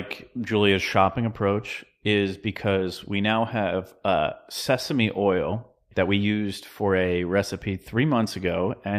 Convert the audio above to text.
like Julia's shopping approach is because we now have uh, sesame oil that we used for a recipe three months ago, and